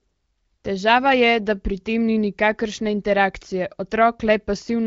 Težava je, da pri tem ni nikakršne interakcije, otrok le pasivno